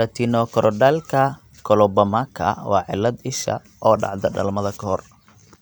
Retinochoroidalka colobomaka waa cillad isha oo dhacda dhalmada ka hor.